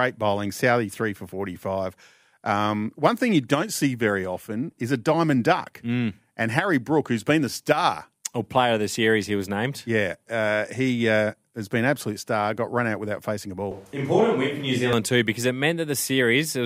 great bowling. Southey, three for 45. Um, one thing you don't see very often is a diamond duck. Mm. And Harry Brook, who's been the star. Or player of the series, he was named. Yeah. Uh, he uh, has been absolute star, got run out without facing a ball. Important win for New Zealand too, because it meant that the series, it was